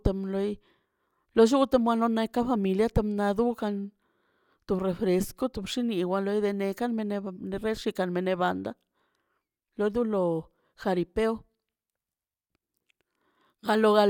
ta ḻoi lo lluuteꞌ moalo ne ka jammi lete nadu kan to refresco to bxiniwa ḻe dene kan mene reeshika ne banda lo dulo jaripeo ao